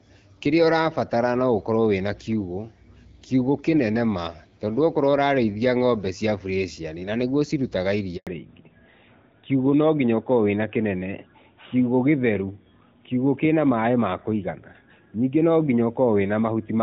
kĩrĩa ũrabatara no gũkorwo wĩna kiugũ, kiugũ kĩnene ma tondũ akorwo ũrarĩithia ng'ombe cia bureciani, na nĩguo cirutaga iria rĩingĩ, kiugũ no nginya ũkorwo wĩna kĩnene, kiugũ gĩtheru, kiugũ kĩna maĩ makũigana. Ningĩ no nginya ũkorwo wĩna mahuti